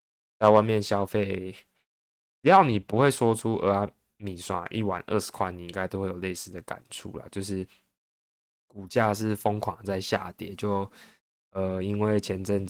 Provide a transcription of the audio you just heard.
在外面消费，只要你不会说出呃米刷一碗二十块，你应该都会有类似的感触了，就是。股价是疯狂在下跌，就呃，因为前阵